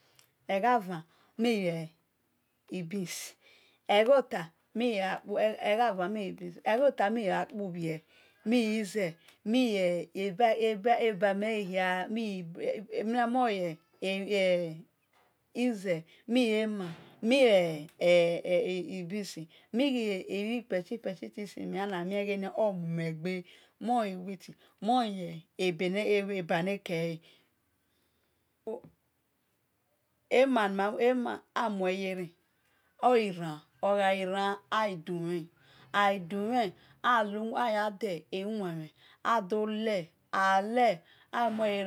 eghara mie beans egjota egho ta mi akpu bhie anything nime yanle or yan mumwgbe mo e withi mo ee eba nakele ema amure yeran oghi ran oghi ran aghi dumhen aghakumhen aghan de emhiumenmhen adole aghe le amue